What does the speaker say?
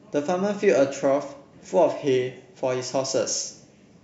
the farmer filled a trough full of hay for his horses